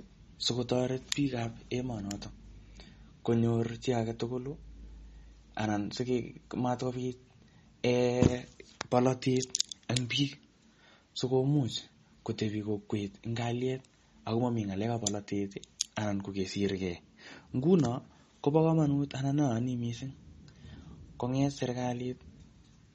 sikotoret biik ab emonotok. Konyor chi age tugul, anan simatkobit um bolotet eng biik, sikomuch kotebi kokwet eng kalyet, ako mami ngalek ab bolotet, anan kokesirkei. Nguno kobo komonut anan ayani missing konget serikalit,